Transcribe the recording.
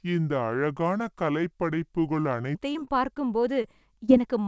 இந்த அழகான கலைப்படைப்புகள் அனைத்தையும் பார்க்கும் போது எனக்கு